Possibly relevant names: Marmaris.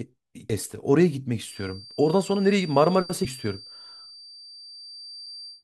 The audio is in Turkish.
ke- esti. Oraya gitmek istiyorum. Oradan sonra nereye Marmaris'e istiyorum.